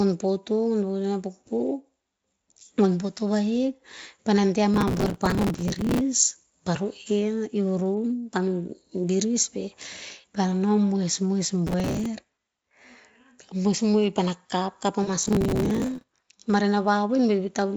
gon poto- gon poto inah pukpuk. Gon poto vahik. Paena deh ama buer panoh biris, pa ru'en a iurun panoh biris veh. Paena noh moesmoes buer, moesen. Paena kap- kap ama soniniah maren a vavoen veh, pi a tavonto